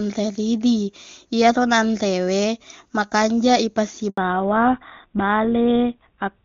nanre ridi iyaro nanrewe makanjaq ipasibawa bale